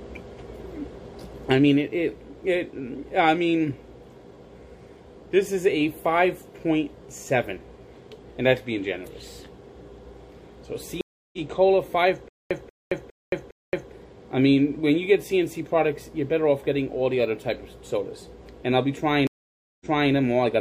I mean, it, it, it I mean, this is a 5.7, and that's being generous. So C&C Cola 5.7. I mean, when you get C&C products, you're better off getting all the other types of sodas. And I'll be trying them all. I got